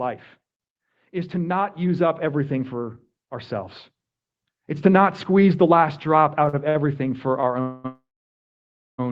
life is to not use up everything for ourselves. It's to not squeeze the last drop out of everything for our own